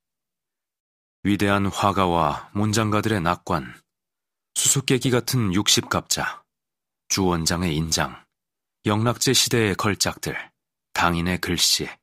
위대한 화가와 문장가들의 낙관, 수수께끼 같은 육십갑자 주원장의 인장, 영락제 시대의 걸작들, 당인의 글씨,